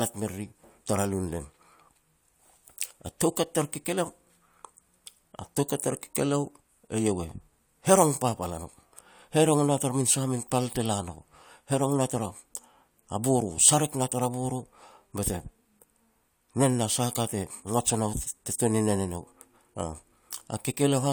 me riri tara lunlen. A toukat tara kekeleo, a toukat tar kekeleo, eiau e herong papal a no, herong o na tara sah min pal te la wa nou, herong na tara a boro, sarek na tara boro, bete nen na sah a ka te ngots e nou te tuan ni nen e nou a kekeleo